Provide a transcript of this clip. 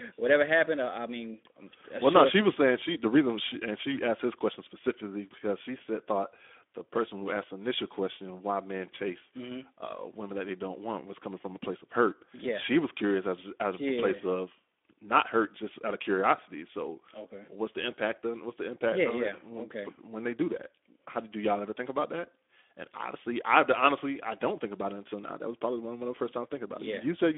whatever happened, I, I mean, I'm, I'm well, sure. no, she was saying she the reason she and she asked his question specifically because she said thought the person who asked the initial question why men chase mm-hmm. uh, women that they don't want was coming from a place of hurt. Yeah, she was curious as out of a place of not hurt just out of curiosity. So, okay. what's the impact on what's the impact? Yeah, yeah. When, okay. when they do that? How do y'all ever think about that? And honestly, I honestly I don't think about it until now. That was probably one of the first times thinking about it. Yeah. You said